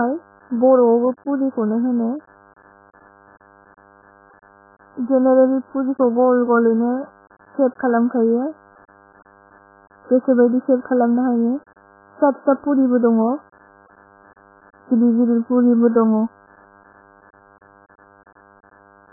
है। भोलो ओगो पुरि को न हिन। गेनेरल्ल्य्, पुरि को बोल्-गोलेने, शपे कलम् ख यु। गोसे बैदि शपे कलम् न है यु। सब्-सब् पुरि बुदोन्गो। किदु-किदु पुरि बुदोन्गो।